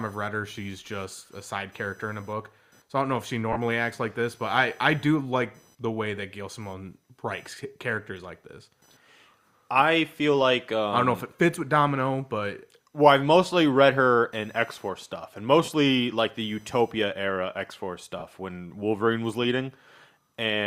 I've read her, she's just a side character in a book. So I don't know if she normally acts like this, but I I do like the way that Gail Simone writes characters like this. I feel like um, I don't know if it fits with Domino, but well, I've mostly read her in X Force stuff, and mostly like the Utopia era X Force stuff when Wolverine was leading,